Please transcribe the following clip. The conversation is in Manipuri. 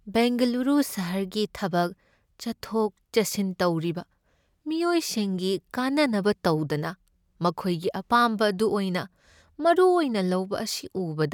ꯕꯦꯡꯒꯂꯨꯔꯨ ꯁꯍꯔꯒꯤ ꯊꯕꯛ ꯆꯠꯊꯣꯛ ꯆꯠꯁꯤꯟ ꯇꯧꯔꯤꯕ ꯃꯤꯑꯣꯏꯁꯤꯡꯒꯤ ꯀꯥꯟꯅꯅꯕ ꯇꯧꯗꯅ ꯃꯈꯣꯏꯒꯤ ꯑꯄꯥꯝꯕ ꯑꯗꯨ ꯑꯣꯏꯅ ꯃꯔꯨꯑꯣꯏꯅ ꯂꯧꯕ ꯑꯁꯤ ꯎꯕꯗ